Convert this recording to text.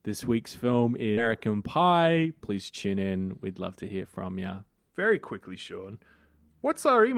This week's film is American Pie. Please tune in. We'd love to hear from you. Very quickly, Sean. What's our